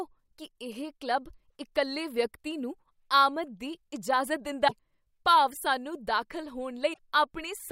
ਕੀ ਇਹ ਕਲੱਬ ਇਕੱਲੇ ਵਿਅਕਤੀ ਨੂੰ ਆਮਦ ਦੀ ਇਜਾਜ਼ਤ ਦਿੰਦਾ ਭਾਵ ਸਾਨੂੰ ਦਾਖ਼ਲ ਹੋਣ ਲਈ ਆਪਣੇ